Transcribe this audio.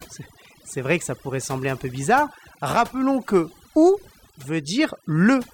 c'est vrai que ça pourrait sembler un peu bizarre, rappelons que ou veut dire le